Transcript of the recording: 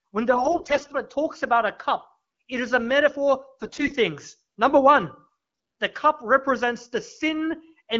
When the Old Testament talks about a cup, it is a metaphor for two things. Number one, the cup represents the sin